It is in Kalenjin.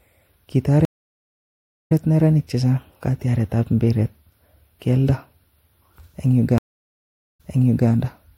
Kitoret neranik chechang katyaret ap mpiretap keldo en Uganda